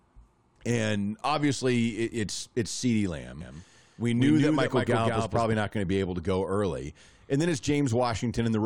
and obviously it's it's CeeDee Lamb. We knew that Michael Gallup was probably not going to be able to go early. And then it's James Washington and the